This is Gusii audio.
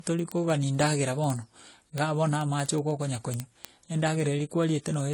tori kogani ndagera bono, iga bono na amache oka okonya konywa, endagera eria kwariete no